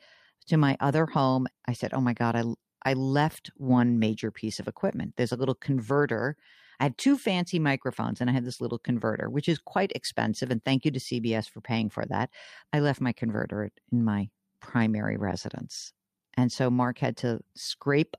to my other home. I said, "Oh my god, I I left one major piece of equipment. There's a little converter. I had two fancy microphones and I had this little converter, which is quite expensive. And thank you to CBS for paying for that. I left my converter in my primary residence. And so Mark had to scrape